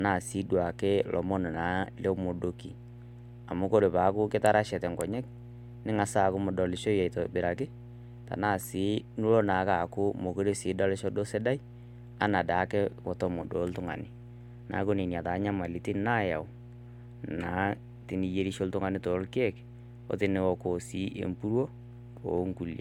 anaa sii duo ake ilomon le moodoki. Amuore pee eaku kitarashate inkonyek, ning'as aaku midolihoyu aitobiraki, tanaa sii ilo duo aaku mekure ing'orisho esidai, anaa daake tenemodou oltung'ani. Neaku nena naa inyamalitin naayau, naa teniyerisho naa ooltung'ani toolkeek o teneok sii empuruo oolkuliie.